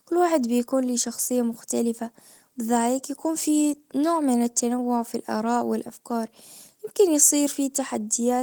كل واحد بيكون له شخصية مختلفة لذلك يكون فيه نوع من التنوع في الاراء والافكار ممكن يصير في تحديات